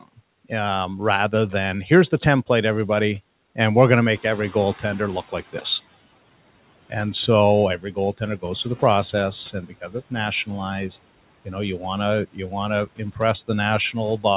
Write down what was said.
on um, rather than here's the template everybody and we're going to make every goaltender look like this and so every goaltender goes through the process, and because it's nationalized, you know you want to you want to impress the national